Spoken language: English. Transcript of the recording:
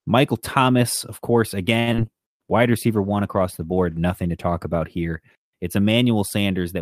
Michael Thomas, of course, again, wide receiver one across the board. Nothing to talk about here. It's Emmanuel Sanders that